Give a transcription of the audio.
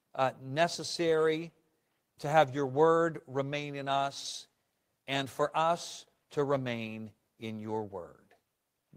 uh, necessary to have your word remain in us and for us to remain in your word.